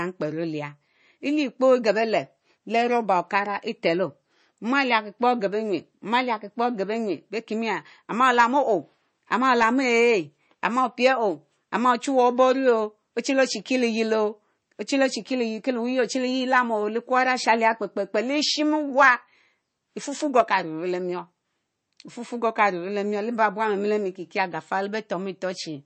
dzang kperr olierr; E'lieh kpo egebeleb leeh rubber okara Etelo mom áre aliaki Kpor Ageb ányuerr, mom áre u̇akikpor Ageb anyuerr bekimi Ama olamu ohh Ama-Ochuwel, oborue Ochilue chiki ligies on, ochilue chi Kiliyiel Kie Luwute Dekileye-Lam chh leékur Arashi aligh kpekpekpe Lishime ewah efufu egorka nanue lemiorr, efufu Egerka rurue remier leba buan bemilemi kikie agáfuálo bentormitor die